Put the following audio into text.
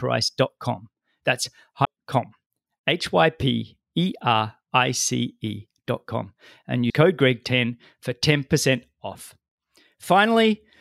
hyperice.com. That's hyperice.com. H Y P E R I C E.com and use code GREG10 for 10% off. Finally,